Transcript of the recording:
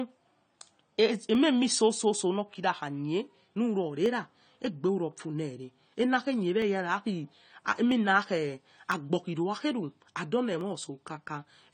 ememi soso nokira hakhenie nurorera egbe funue re enakheni oniemotso khaka